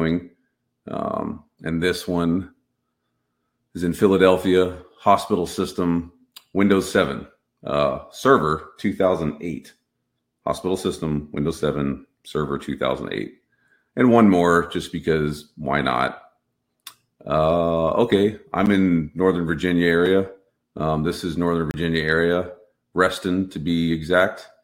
doing. Um, and this one is in Philadelphia hospital system, Windows 7, uh, server 2008. Hospital system, Windows 7, server 2008. And one more just because why not? Uh, okay, I'm in Northern Virginia area. Um, this is Northern Virginia area, Reston to be exact.